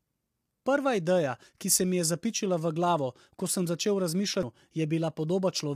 Prva ideja, ki se mi je zapičila v glavo, ko sem začel razmišljati je bila podoba